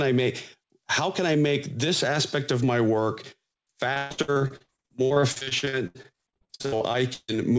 I make how can I make this aspect of my work faster, more efficient, so I can